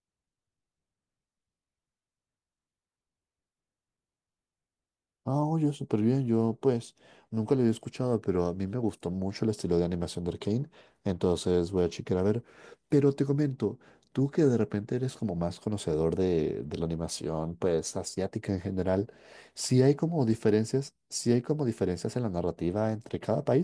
Ah, oye, súper bien. Yo, pues, nunca lo había escuchado, pero a mí me gustó mucho el estilo de animación de Arcane. Entonces voy a chequear a ver. Pero te comento, tú que de repente eres como más conocedor de, de la animación, pues, asiática en general, si hay como diferencias, si hay como diferencias en la narrativa entre cada país,